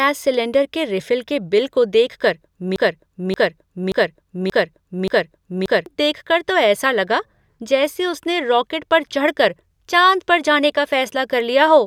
Gas cylinder के refill के bill को देखकर देखकर तो ऐसा लगा जैसे उसने रॉकेट पर चढ़ कर चाँद पर जाने का फैसला कर लिया हो!